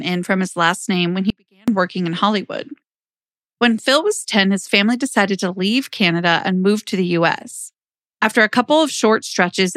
end from his last name when he working in Hollywood. When Phil was 10, his family decided to leave Canada and move to the US. After a couple of short stretches